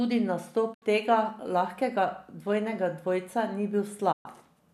Tudi nastop tega lahkega dvojnega dvojca ni bil slab.